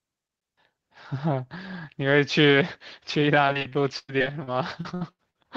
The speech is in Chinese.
你会去去意大利多吃点什么？